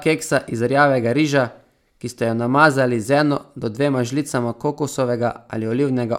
keksa iz rjavega riža, ki ste ju namazali z eno do dvema žlicama kokosovega ali olivnega